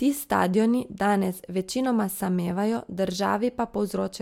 Ti stadioni danes večinoma samevajo, državi pa povzročajo